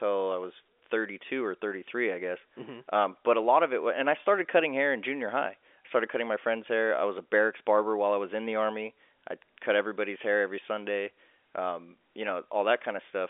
until I was 32 or 33, I guess. Mm-hmm. Um, but a lot of it, and I started cutting hair in junior high. I started cutting my friend's hair. I was a barracks barber while I was in the army. I cut everybody's hair every Sunday, um, you know, all that kind of stuff.